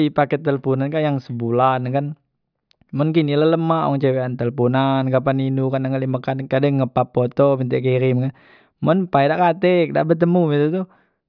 paket telponan kak yang sebulan na kan men kini la lemak wong cewekan telponan kapan lindu kan nak ngeleng mekan kadeng ngepap poto minte kerem kan men mpai dak katek dak betemu itu tu